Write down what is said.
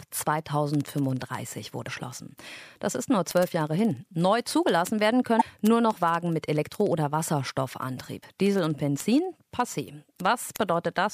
2035 wurde beschlossen. Das ist nur zwölf Jahre hin. Neu zugelassen werden können nur noch Wagen mit Elektro- oder Wasserstoffantrieb. Diesel und Benzin passé. Was bedeutet das